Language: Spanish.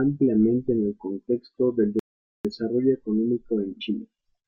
ampliamente en el contexto del desarrollo económico en China.